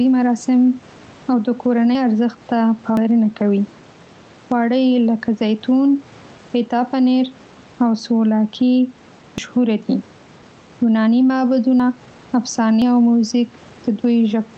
مراسم او د کورنۍ ارزښت ته پاملرنه کوي. خواړه یې لکه زیتون، فېتا پنیر او سوولاکي مشهوره دي. یوناني معبدونه، افسانې او موزیک د دوی